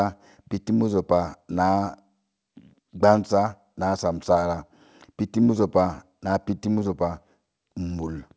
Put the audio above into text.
pitimuzo pa naa gbansa na samsara, pitimuzo pa naa piti muzo pa, mul.